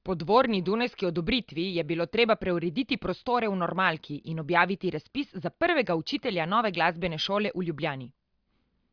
Po dvorni dunajski odobritvi je bilo treba preurediti prostore v normalki in objaviti razpis za prvega učitelja nove glasbene šole v Ljubljani.